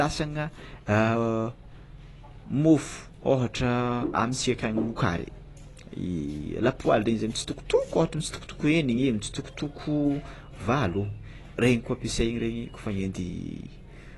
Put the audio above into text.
fagnadasan môfo môfo ôhatra amitsika any mokary, lapoaly izay mitsitokotoko ohatra mitsitokotoko mitsitokotoko valo regny koa ampiasany regny kôfa agnendy